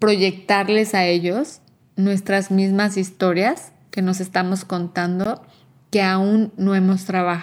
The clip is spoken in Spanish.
proyectarles a ellos nuestras mismas historias que nos estamos contando que aún no hemos